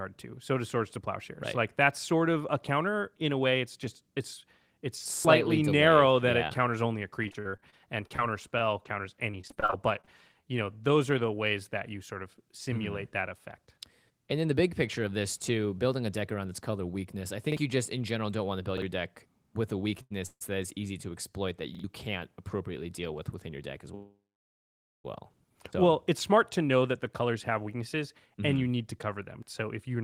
card too. So does Swords to Plowshares. Right. Like that's sort of a counter in a way. It's just it's it's slightly, slightly narrow that yeah. it counters only a creature and counter spell counters any spell. But you know those are the ways that you sort of simulate mm-hmm. that effect. And then the big picture of this too, building a deck around its color weakness. I think you just in general don't want to build your deck with a weakness that is easy to exploit that you can't appropriately deal with within your deck as well. So. Well, it's smart to know that the colors have weaknesses mm-hmm. and you mm-hmm. need to cover them. So if you're